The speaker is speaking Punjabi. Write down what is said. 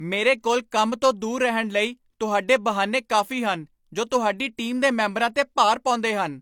ਮੇਰੇ ਕੋਲ ਕੰਮ ਤੋਂ ਦੂਰ ਰਹਿਣ ਲਈ ਤੁਹਾਡੇ ਬਹਾਨੇ ਕਾਫ਼ੀ ਹਨ ਜੋ ਤੁਹਾਡੀ ਟੀਮ ਦੇ ਮੈਂਬਰਾਂ 'ਤੇ ਭਾਰ ਪਾਉਂਦੇ ਹਨ।